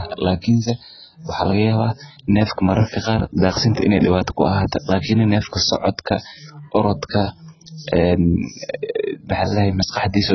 hore waxaan usharxi orodka maskaxdiisa